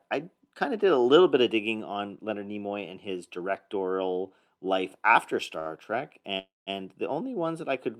I kind of did a little bit of digging on Leonard Nimoy and his directorial life after Star Trek, and the only ones that I could